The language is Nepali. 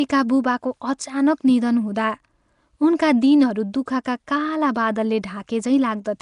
बुबाको अचानक निधन हुँदा उनका दिनहरू दुःखका काला बादलले ढाकेझैँ लाग्दथे।